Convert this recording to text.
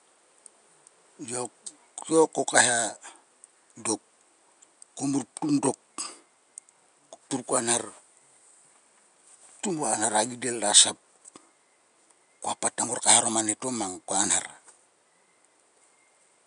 Tiok. tiok ko kaeha. Dok ko mur ptum dok. Ko ptum koa nhar. ptum koa nhar a gidiel ta sap. Koa pat te ngor kaeharom anieto mang koa nhar.